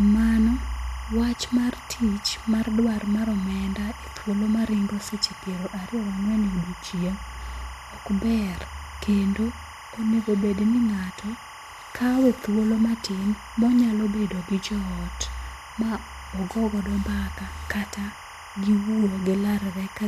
mano wach mar tich mar duaro mar omenda e thuolo maringo e seche piyero ariyo gi ange'wen odiochieng' ok ber kendo onego bed ni nga'to kawe thuolo matin monyalo bedo gi joot ma ogogodo mbaka kata gi wuo gi lar re ka